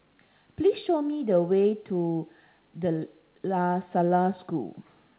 please show me the way to De La Salle School